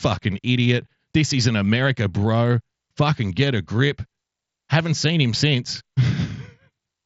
fucking idiot. This is an America, bro. Fucking get a grip. Haven't seen him since.